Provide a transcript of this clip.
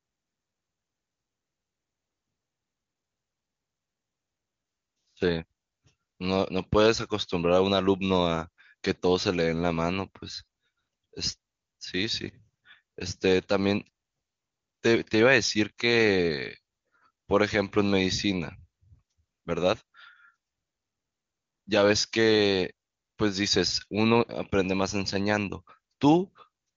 Sí. No, no puedes acostumbrar a un alumno a que todo se le dé en la mano, pues. Es, sí, sí. Este, también te, te iba a decir que, por ejemplo, en medicina, ¿verdad? Ya ves que, pues dices, uno aprende más enseñando. Tú,